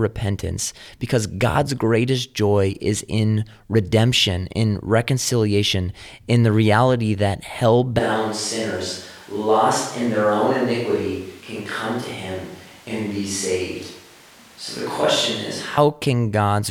repentance because God's greatest joy is in redemption, in reconciliation, in the reality that hell bound sinners, lost in their own iniquity, can come to him and be saved. So the question is how can God's